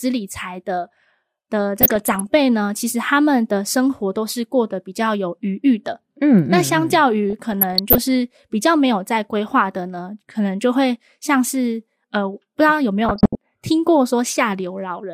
资理财的的这个长辈呢，其实他们的生活都是过得比较有余裕的。嗯，那相较于可能就是比较没有在规划的呢，可能就会像是呃，不知道有没有听过说下流老人